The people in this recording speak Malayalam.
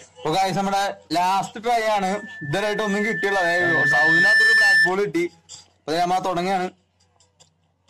നമ്മുടെ ലാസ്റ്റ് ട്രൈ ആണ് ഇതുവരായിട്ട് ഒന്നും കിട്ടിയുള്ളത് സൗദിനകത്തൊരു ബ്ലാക്ക് ബോൾ കിട്ടി അപ്പൊ നമ്മ തുടങ്ങിയാണ്